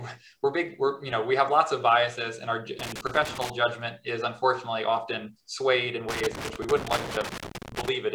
we're big we're you know we have lots of biases and our and professional judgment is unfortunately often swayed in ways in which we wouldn't like to believe it